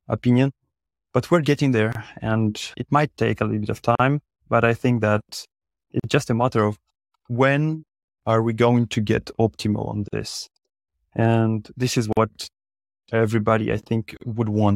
opinion. But we're getting there and it might take a little bit of time. But I think that it's just a matter of when are we going to get optimal on this? And this is what everybody, I think, would want